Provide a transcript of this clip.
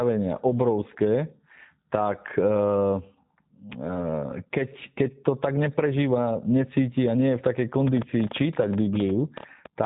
zjavenia obrovské, tak... Eh, keď, keď to tak neprežíva, necíti a nie je v takej kondícii čítať Bibliu,